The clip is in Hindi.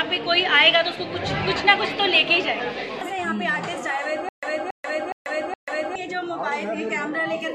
पे कोई आएगा तो उसको कुछ कुछ ना कुछ तो लेके ही जाएगा यहाँ पे आर्टिस्ट आए हुए ये जो मोबाइल के कैमरा लेकर